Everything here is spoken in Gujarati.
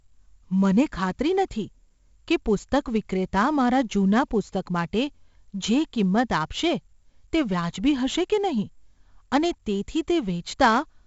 મને ખાતરી નથી કે પુસ્તક વિક્રેતા મારા જૂના પુસ્તક માટે જે કિંમત આપશે તે વાજબી હશે કે નહીં અને તેથી તે વેચતા